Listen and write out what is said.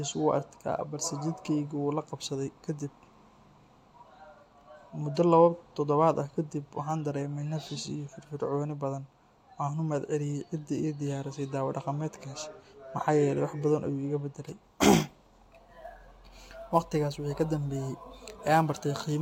jirkeeda wula qabsade mudo kadiib, mudo lawa tadawaad ah wuxuu iga badale ayan barte